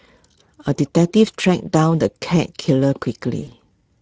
A detective tracked down the cat killer quickly